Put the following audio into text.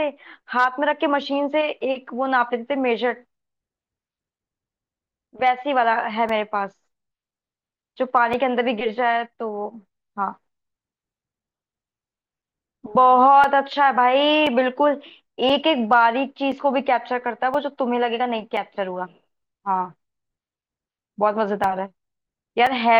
हाथ में रख के मशीन से एक वो नाप लेते थे मेजर वैसी वाला है मेरे पास जो पानी के अंदर भी गिर जाए तो वो- हाँ बहुत अच्छा है भाई बिल्कुल एक एक बारीक चीज को भी कैप्चर करता है वो जो तुम्हें लगेगा नहीं कैप्चर हुआ हाँ बहुत मजेदार है यार है